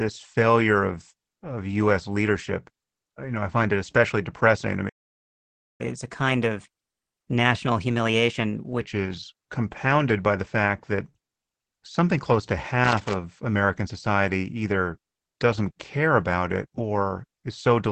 this failure of, of U.S. leadership, you know, I find it especially depressing. I mean, it's a kind of national humiliation, which is compounded by the fact that something close to half of American society either doesn't care about it or is so